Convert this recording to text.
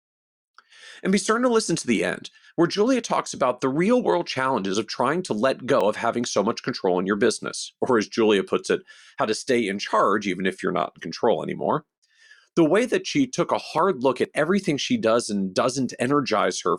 and be certain to listen to the end, where Julia talks about the real world challenges of trying to let go of having so much control in your business, or as Julia puts it, how to stay in charge even if you're not in control anymore. The way that she took a hard look at everything she does and doesn't energize her